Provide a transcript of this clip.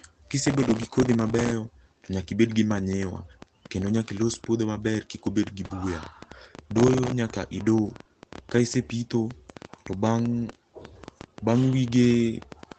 Kisebedo gi kodhi mabeyo nyaka ibed gi manyiwa kendo nyaka ilos puodho maber kik obed gi buya. Doyo nyaka ido, ka isepitho to bang wige,